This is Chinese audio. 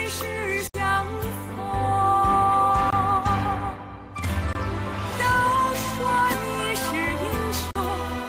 是相。